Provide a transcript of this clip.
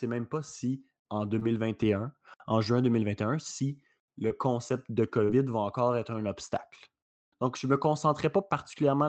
sait même pas si en 2021, en juin 2021, si le concept de COVID va encore être un obstacle. Donc, je ne me concentrerai pas particulièrement